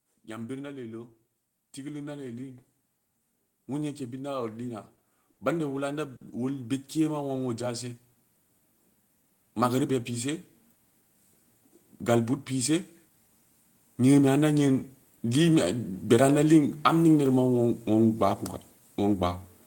yam buri inda lee lo'on tigulu inda le liin wun yedke inda udlina bannda wola nda-wol bed ke ma wongo ja se mageurube pii se gal bu'ud piise nyenbeya nda nyen gbera inda lin am ningne rii ma wong wong gbaaku wong gbaa